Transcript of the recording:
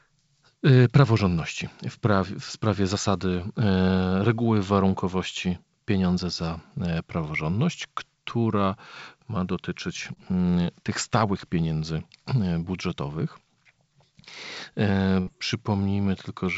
praworządności, w, w sprawie zasady reguły warunkowości pieniądze za praworządność, która ma dotyczyć mm, tych stałych pieniędzy budżetowych. E, przypomnijmy tylko,